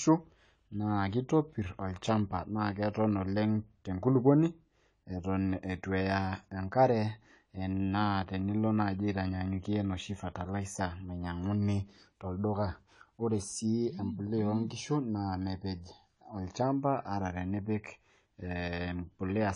naa kitopir olchampa naa kelek oleng' te nkulupuoni eton eitu eya enkare ena, naa tenilo naaji aitanyanyukie inoshi fertilizer nainyiang'uni tolduka. ore sii empuliya oo nkishu naa mepej olchampa. ata tenipik empuliya